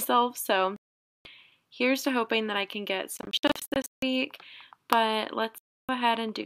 myself. So here's to hoping that I can get some shifts this week. But let's ahead and do